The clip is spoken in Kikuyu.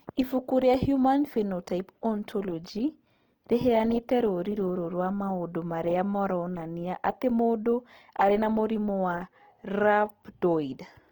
Ibuku rĩa Human Phenotype Ontology rĩheanĩte rũũri rũrũ rwa maũndũ marĩa maronania atĩ mũndũ arĩ na mũrimũ wa Rhabdoid.